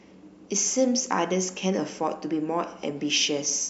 it seems others can afford to be more ambitious